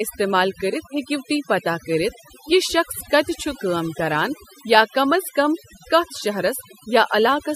استعمال کٔرِتھ ہٮ۪کِو تُہۍ پتاہ كرِتھ یہِ شخٕص کَتہِ چھُ کٲم کران یا کم از کم کَتھ شہرَس یا علاقَس